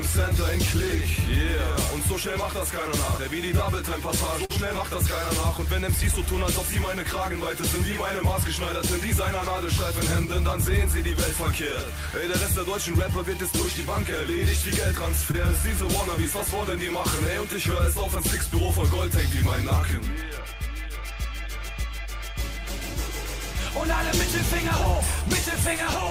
Center schnell macht das keiner nach Ey, wie die Double-Time-Passage, so schnell macht das keiner nach Und wenn MCs so tun, als ob sie meine Kragenweite sind Wie meine maßgeschneiderten Designer-nadelsteifen Hemden Dann sehen sie die Welt verkehrt Ey, der Rest der deutschen Rapper wird jetzt durch die Bank erledigt Wie Geldtransfers, diese Wannabes, was wollen die machen? Ey, und ich höre es auf, ein Six-Büro voll Gold hängt wie mein Nacken und alle Mittelfinger hoch, Mittelfinger hoch,